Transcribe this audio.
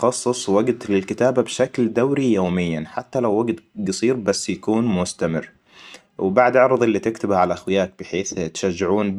تخصص وقت للكتابة بشكل دوري يومياً حتى لو وقت قصير بس يكون مستمر وبعد إعرض اللي تكتبه على إخوياك بحيث تشجعون